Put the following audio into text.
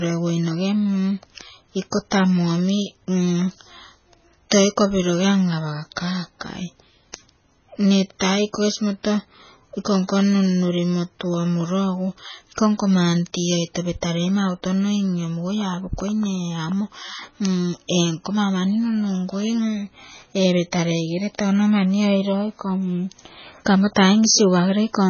tuntureguinoge iko tamu omi toi kopiroge an-apagakakai. mne taa ikoge simoto ikonko nunnurimo toumuro egu, ikomma aunty oito petarei mau touno in-iomui, apokui mne amo enko mau mani nunnugui, ee petareigere touno mani oiro iko amo taim isigupagere iko